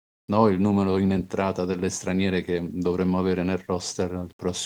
no? il numero in entrata delle straniere che dovremmo avere nel roster il prossimo